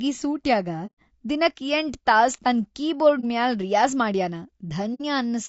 ಸೂಟ್ಯಾಗ ದಿನಕ್‌ ೮ ತಾಸ್‌ ತನ್‌ ಕೀಬೋರ್ಡ್‌ ಮ್ಯಾಲ್‌ ರಿಯಾಜ಼್ ಮಾಡ್ಯಾನ, ಧನ್ಯ ಅನಸ್ತು.